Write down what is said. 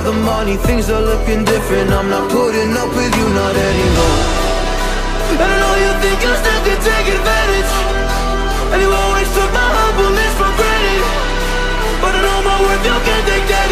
the money, things are looking different I'm not putting up with you, not anymore I know you think you're still